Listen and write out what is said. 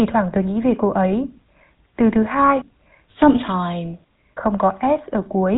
thoảng tôi nghĩ về cô ấy. Từ thứ hai, sometime, không có s ở cuối.